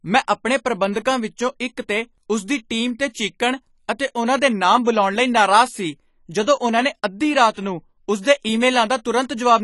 ਮੈਂ ਆਪਣੇ ਪ੍ਰਬੰਧਕਾਂ ਵਿੱਚੋਂ ਇੱਕ 'ਤੇ ਉਸ ਦੀ ਟੀਮ 'ਤੇ ਚੀਕਣ ਅਤੇ ਉਨ੍ਹਾਂ ਦੇ ਨਾਮ ਬੁਲਾਉਣ ਲਈ ਨਾਰਾਜ਼ ਸੀ ਜਦੋਂ ਉਨ੍ਹਾਂ ਨੇ ਅੱਧੀ ਰਾਤ ਨੂੰ ਉਸਦੇ ਈਮੇਲਾਂ ਦਾ ਤੁਰੰਤ ਜਵਾਬ